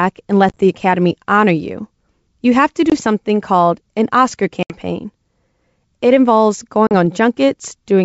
back and let the Academy honor you you have to do something called an Oscar campaign. It involves going on junkets, doing